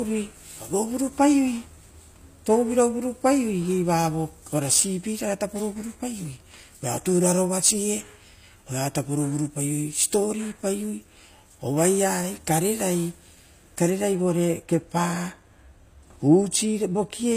umi, touvina uvuru pai oi i gei vavo ora reipairara tupo uvuru parei, voeao tururovase oeatapo uuvuru paiei siposipo paoro, uvuru paiei ovaieaia karerai. Karerai vore kepa, vokiei